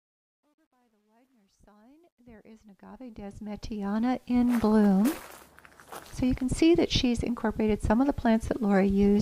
Over by the Weidner's sign, there is an agave desmettiana in bloom. So you can see that she's incorporated some of the plants that Laura used,